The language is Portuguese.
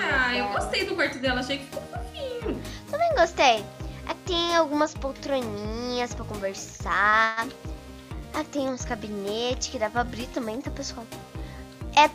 ah, dela. eu gostei do quarto dela. Achei que ficou fofinho. Também gostei. Aqui tem algumas poltroninhas pra conversar. Aqui ah, tem uns gabinetes que dá pra abrir também, tá, pessoal? É